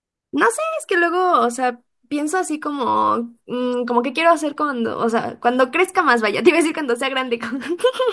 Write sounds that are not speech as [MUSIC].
No sé, es que luego, o sea, pienso así como, mm, como que quiero hacer cuando, o sea, cuando crezca más, vaya, [LAUGHS] te iba a decir cuando sea grande, [LAUGHS] como-